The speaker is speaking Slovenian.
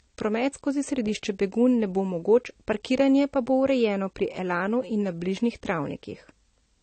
Promet skozi središče Begunj ne bo mogoč, parkiranje pa bo urejeno pri Elanu in na bližnjih travnikih.